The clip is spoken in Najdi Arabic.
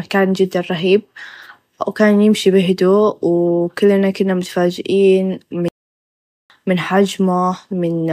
مكان چدا رهيب و كان يمشي بهدوء و كلنا كنا متفاچئين من حچمه من